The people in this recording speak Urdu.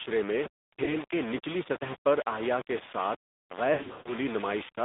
عشرے میں کھیل کے نچلی سطح پر احیاء کے ساتھ غیرمعمولی نمائش کا